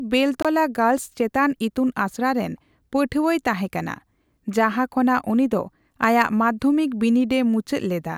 ᱵᱮᱞᱛᱚᱞᱟ girls ᱪᱮᱛᱟᱱ ᱤᱛᱩᱱ ᱟᱥᱲᱟ ᱨᱮᱱ ᱯᱟᱹᱴᱷᱩᱣᱟᱹᱭ ᱛᱟᱦᱮᱸᱠᱟᱱᱟ ᱡᱟᱦᱟᱸ ᱠᱷᱚᱱᱟᱜ ᱩᱱᱤᱫᱚ ᱟᱭᱟᱜ ᱢᱟᱫᱽᱫᱷᱚᱢᱤᱠ ᱵᱤᱱᱤᱰᱮ ᱢᱩᱪᱟᱹᱫ ᱞᱮᱫᱟ